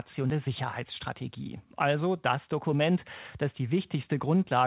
nationale Sicherheitsstrategie. Also das Dokument, das die wichtigste Grundlage